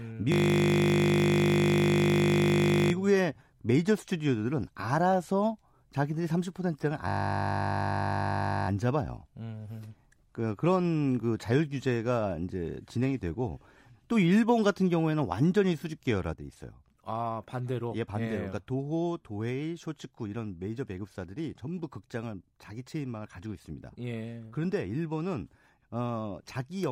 음. 미국의 메이저 스튜디오들은 알아서 자기들이 30%를 안 잡아요. 그, 그런 그 자율 규제가 이제 진행이 되고 또 일본 같은 경우에는 완전히 수직 계열화돼 있어요. 아 반대로 예 반대로 예. 그러니까 도호 도헤이 쇼츠쿠 이런 메이저 배급사들이 전부 극장을 자기 체인망을 가지고 있습니다. 예. 그런데 일본은 어 자기 영화는 자기 체인에만 틀고 며칠부터 며칠까지 틀겠다를 미리